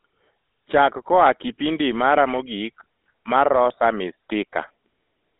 chak koa kipindi mara mogik mar rosa mistika